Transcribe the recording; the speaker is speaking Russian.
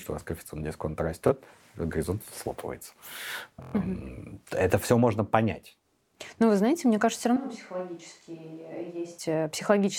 что у вас коэффициент дисконта растет, горизонт слопывается. Угу. Это все можно понять. Ну, вы знаете, мне кажется, все равно психологически э, есть э, психологический